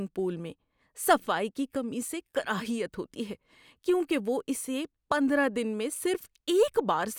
پول میں صفائی کی کمی سے کراہیت ہوتی ہے کیونکہ وہ اسے پندرہ دن میں صرف ایک بار